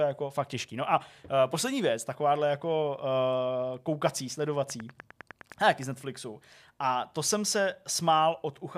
jako fakt těžký. No a uh, poslední věc, takováhle jako uh, koukací, sledovací, jak z Netflixu. A to jsem se smál od ucha